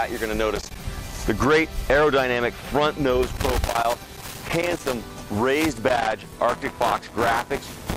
you're going to notice the great aerodynamic front nose profile, handsome raised badge, Arctic Fox graphics,